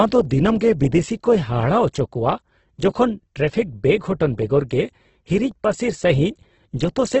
ᱫᱚ ᱫᱤᱱᱟᱢᱜᱮ ᱵᱤᱫᱮᱥᱤ ᱠᱚᱭ ᱦᱟᱦᱟᱲᱟᱜ ᱦᱚᱪᱚ ᱠᱚᱣᱟ ᱡᱚᱠᱷᱚᱱ ᱴᱨᱟᱯᱷᱤᱠ ᱵᱮᱼᱜᱷᱚᱴᱚᱱ ᱵᱮᱜᱚᱨ ᱜᱮ ᱦᱤᱨᱤᱡ ᱯᱟᱹᱥᱤᱨ ᱥᱟᱹᱦᱤᱡ ᱡᱚᱛᱚᱥᱮᱫ